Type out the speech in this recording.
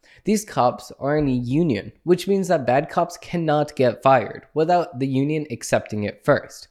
These cops are in a union, which means that bad cops cannot get fired without the union accepting it first.